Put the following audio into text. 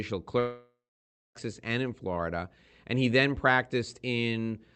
clerkships Texas and in Florida. And he then practiced in